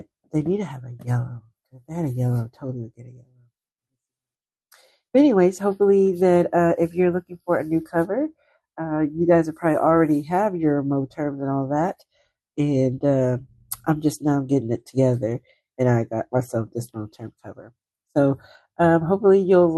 it. They need to have a yellow. If they had a yellow, totally would get a yellow. But anyways, hopefully that uh, if you're looking for a new cover, uh, you guys are probably already have your Moterms and all that. And uh, I'm just now getting it together, and I got myself this Moterm cover. So um, hopefully you'll